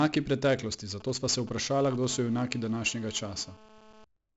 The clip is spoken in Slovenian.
junaki preteklosti, zato sva se vprašala, kdo so junaki današnjega časa?